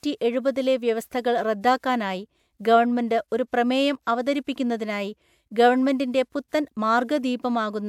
മുന്നൂറ്റിഎഴുപതിലെ വ്യവസ്ഥകള്‍ റദ്ദാക്കാനായി ഗവണ്മെന്റ് ഒരു പ്രമേയം അവതരിപ്പിക്കുന്നതായി ഗവണ്മെന്റിന്റെ പുത്തന്‍ മാര്‍ഗ്ഗദീപമാകുന്ന